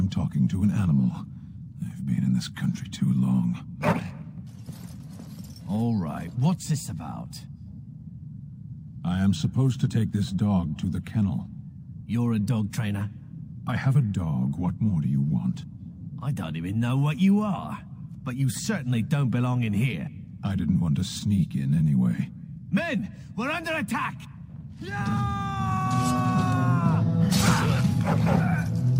talking to an animal. I've been in this country too long. All right, what's this about? I am supposed to take this dog to the kennel. You're a dog trainer? I have a dog. What more do you want? I don't even know what you are. But you certainly don't belong in here. I didn't want to sneak in anyway. Men, we're under attack! Yeah!